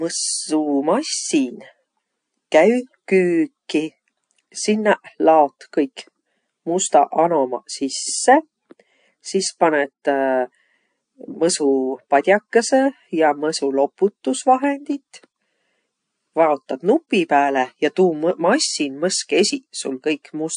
Anomamõsumassin käü küüki. Sinnäq laot kõik mustaq anomaq sisse, sis panõt mõsupad'akõsõ ja mõsuloputusvahendit, vaotat nupi pääle ja tuu m- massin mõsk esiq sul kõik mustaq